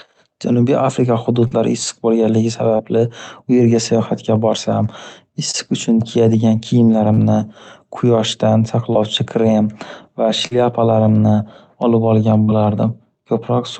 Janubiy Afrika hududlari issiq bo’lganligi sababli u yerga sayohatga borsam issiq uchun kiyadigan kiyimlarimni, quyoshdan saqlovchi krem va shlyapalarimni olib olgan bo’lardim. Ko’proq